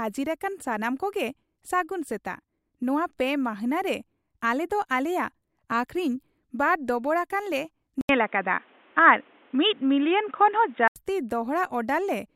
ᱦᱟᱹᱡᱤᱨᱟᱠᱟᱱ ᱥᱟᱱᱟᱢᱠᱚ ᱜᱮ ᱥᱟᱹᱜᱩᱱ ᱥᱮᱛᱟᱜ ᱾ ᱱᱚᱣᱟ ᱯᱮ ᱢᱟᱹᱱᱦᱟᱹ ᱨᱮ ᱟᱞᱮ ᱫᱚ ᱟᱞᱮᱭᱟᱜ ᱟᱹᱠᱷᱨᱤᱧ ᱵᱟᱨ ᱫᱚᱵᱚᱲᱟᱠᱟᱱ ᱞᱮ ᱧᱮᱞ ᱟᱠᱟᱫᱟ ᱟᱨ ᱑ ᱢᱤᱞᱤᱭᱚᱱ ᱠᱷᱚᱱ ᱦᱚᱸ ᱡᱟᱹᱥᱛᱤ ᱫᱚᱲᱦᱟ ᱚᱨᱰᱟᱨ ᱞᱮ